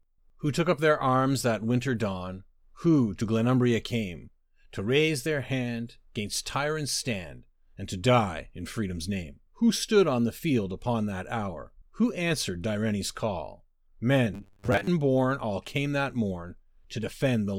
Who took up their arms that winter dawn, who to Glenumbra came, to raise their hand, gainst tyrants stand, and to die in freedom's name. Who stood on the field upon that hour, who answered Direnni's call? Men, Breton born, all came that morn, to defend the